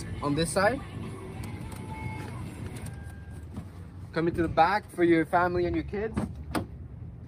on this side. Coming to the back for your family and your kids.